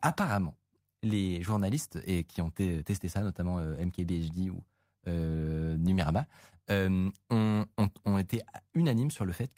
apparemment, les journalistes et qui ont testé ça, notamment MKBHD ou, euh, euh, ont, on, été unanimes sur le fait